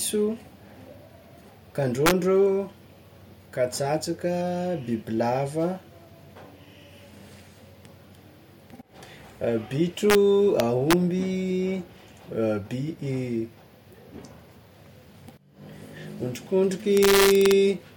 piso, kandrondro, katsatsaka, bibilava, bitro, aomby, bi- ondrikondriky,